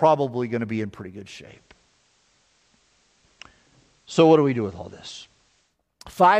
probably going to be in pretty good shape. So, what do we do with all this? Five